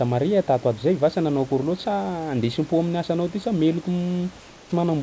mare iha tato ho ato zay vasa nanao akory loatsy sa andesim-po amin'ny asanao ty sa meloko tsy manam-bola